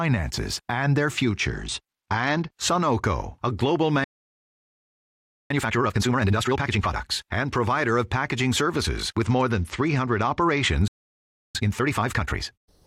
finances, and their futures. And Sonoco, a global manufacturer of consumer and industrial packaging products and provider of packaging services with more than 300 operations in 35 countries.